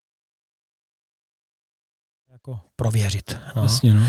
je, no, je to škoda, že to nemůžeme jako prověřit. No. Jasně, no.